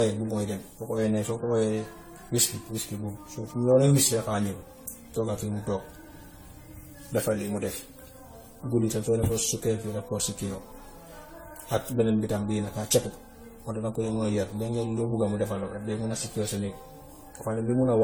ooyee boobu mooy dem, boo ko wooyee ne soo ko wooyee wisky wisky boobu su fu loo ne wiskyi dafaa ñëw toogaal fi mu toog, defal lii mu def, guddi sax soo ne ko secure yow daf koo secure yow. Ak beneen bi tam bii naka ceku boobu tam danga ko dee mën a yar ba ngeen loo bugga mu defal la ko, day mun a secure sa néeg, kafaade bi mën a